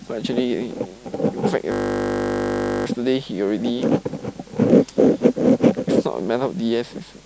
but actually in fact yesterday he already yesterday